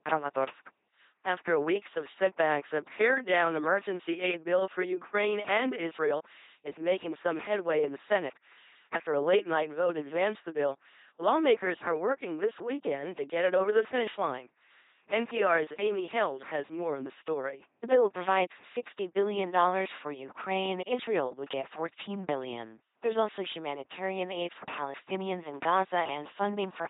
After weeks of setbacks, a pared down emergency aid bill for Ukraine and Israel is making some headway in the Senate. After a late night vote advanced the bill, lawmakers are working this weekend to get it over the finish line. NPR's Amy Held has more on the story. The bill provides $60 billion for Ukraine. Israel would get $14 billion. There's also humanitarian aid for Palestinians in Gaza and funding for